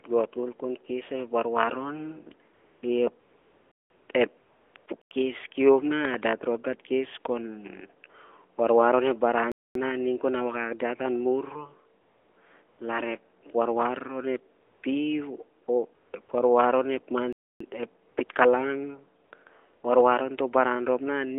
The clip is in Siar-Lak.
gotgot khol khan kes na dat el warwar an ep khes kiom na khon wawar on ep baran nah khon awakak dat an mur- larep wawar onep piu o-. ep warwar onep pitkalang. o- warwar ontoh baran rhop moso na